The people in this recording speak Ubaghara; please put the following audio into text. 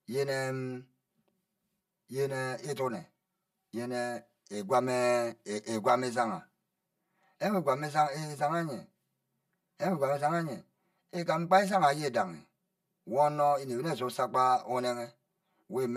yeni. abe ador atte yene. yene idune. nigwan nigwan ijaha. ke wor ígwan íjaha nwe. ígama ba unaiha umeh